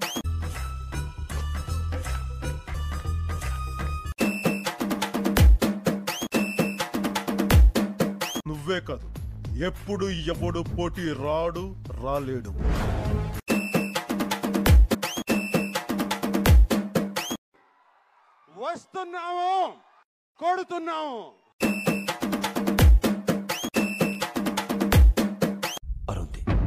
నువ్వే కాదు ఎప్పుడు ఎవడు పోటీ రాడు రాలేడు వస్తున్నాము కొడుతున్నాము